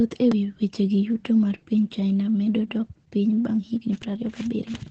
e wi wechegi yuto mar piny China medo dok piny bang' higni 27